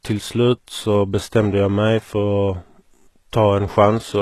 til slutt så bestemte jeg meg for å ta en sjanse